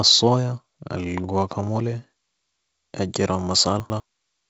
الصويا ، القواكامولي ، الجرام مسالا